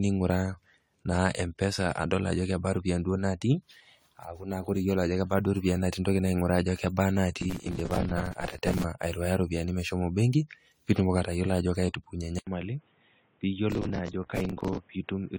ning'ura naa mpesa adol ajo kebaa iropiani duo natii aaku ore iyiolo ajo kebaa duo iropiani natii indipa atetema airuaya iropiani meshomo benki pee itumoki atayolo ajo kaji etupukunye enyamali pii iyiolou naa ajo kai inko pee itum